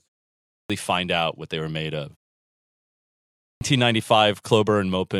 really find out what they were made of. 1995, Chlouber and Maupin